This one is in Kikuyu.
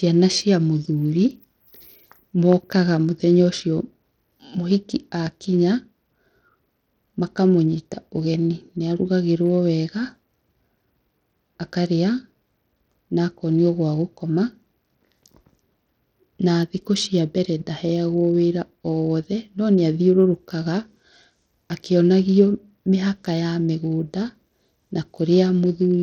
ciana cia mũthuri, mokaga mũthenya ũcio mũhiki akinya, makamũnyita ũgeni nĩ arugagĩrwo wega akarĩa na akonio gwa gũkoma na thikũ cia mbere ndaheagwo wĩra o wothe no nĩ athiũrũrũkaga akĩonagio mĩhaka ya mũgũnda na kũrĩa mũthuri